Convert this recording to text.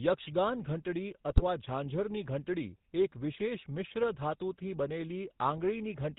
યક્ષગાન ઘંટડી અથવા ઝાંઝરની ઘંટડી એક વિશેષ મિશ્ર ધાતુથી બનેલી આંગળીની